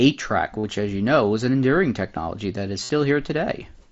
eight track, which, as you know, was an enduring technology that is still here today.